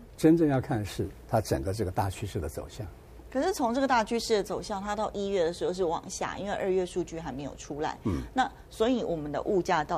真正要看是它整个这个大趋势的走向。可是从这个大趋势的走向，它到一月的时候是往下，因为二月数据还没有出来。嗯。那所以我们的物价到